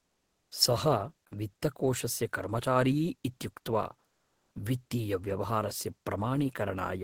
सः वित्तकोषस्य कर्मचारी इत्युक्त्वा वित्तीयव्यवहारस्य प्रमाणीकरणाय